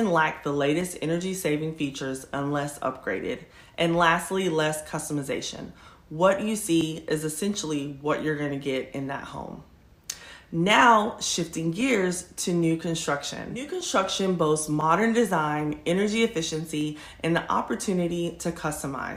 lack the latest energy saving features unless upgraded. And lastly, less customization. What you see is essentially what you're gonna get in that home. Now, shifting gears to new construction. New construction boasts modern design, energy efficiency, and the opportunity to customize.